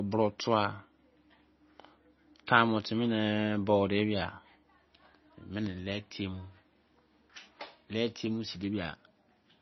boro twa, le